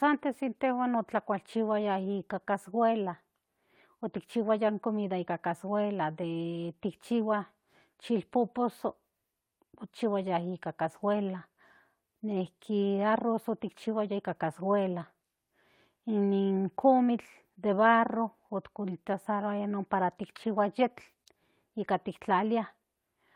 antes intejuan otlakualchihuaya nika cashuelas otkchihuaya in comida nika cashuela tikchihua chilpoposo mochihua ya nika cashuela nejki arro otkichihuaya nika cashuela nin komikl de barro otisaruaya non para tikchihu yetl nikan tiktlalia